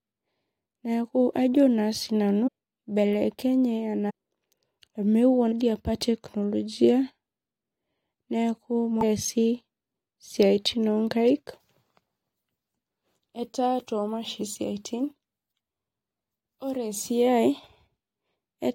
neakuvajo na sinanu ibelekenye enabae enabae amu eeuo apa technologia neaku apa easi siatini onkaik etaa tomashinini siatini ore esiai